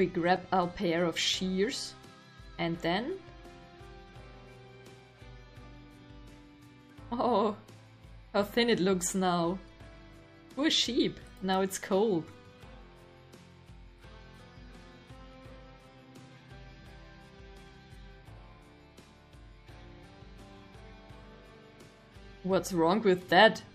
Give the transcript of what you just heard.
We grab our pair of shears and then... Oh, how thin it looks now. Poor sheep, now it's cold. What's wrong with that?